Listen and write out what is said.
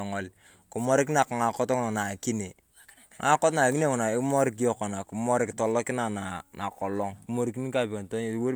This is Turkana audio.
eng'ol kimorikinae ka ng'akoot ng'unaa akinee. Ng'akoot na akinee ng'unaa kimoring yong kona kimoring tolokinae naakolong, kimorikin toliwor